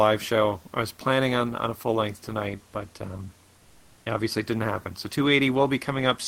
live show. I was planning on, on a full length tonight, but um, yeah, obviously it didn't happen. So 280 will be coming up